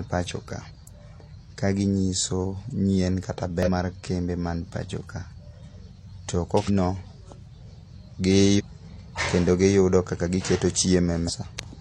pachoka, ka ginyiso nyien kata ber mar kembe man pachoka, to kokalo tijno, giyudo kendo giyudo kaka giketo chiemo e mesa.